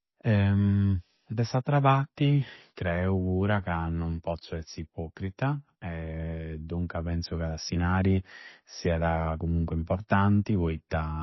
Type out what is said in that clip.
De s'attra patti creu pura ca non pozzu esti ipocrita. Dunca penzu ca s'inari siada comunque importanti poitta